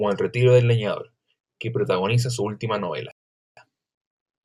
el retiro del leñador" que protagoniza su última novela.